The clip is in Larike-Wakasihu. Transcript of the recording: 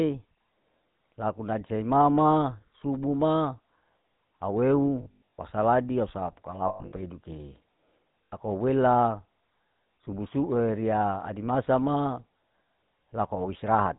laku naisei mama subu ma au eu wasaladi au saa pokalawanu peduke, laku au wela subu sub e riya adi masa ma laku au istirahate,